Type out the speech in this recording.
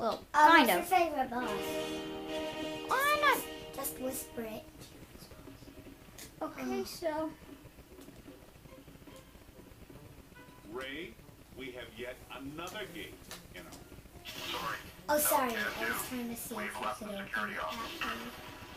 Well, um, kind what's of. What's your favorite boss? Oh, not. Just whisper it. Okay, um. so... Ray, we have yet another gate, you know. Sorry. Oh, sorry. I was trying to see if I could open it